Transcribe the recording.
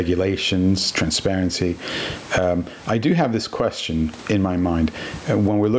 regulations, transparency, um, I do have this question in my mind. When we're